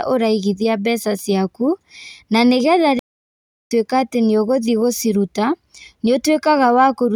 ũraigithia mbeca ciaku, na nĩgetha ũgũtuĩka atĩ nĩũgũthi gũciruta, nĩũtuĩkaga wa